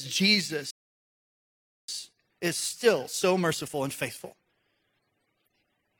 Jesus is still so merciful and faithful.